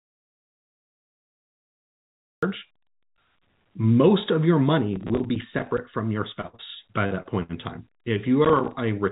most of your money will be separate from your spouse by that point in time. If you are a